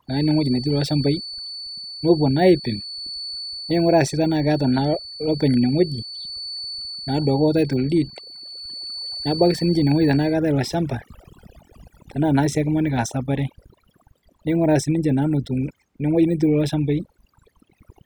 naa ine netii lolo lshambai nopuo naa aipim neinguraa sii tana lopeny ine ng'oji taitol diid nebaki sii niche nie tana ketae ilo lshamba tana imaniki sapare neing'ura sii ninche netuu nie netii lolo lshambai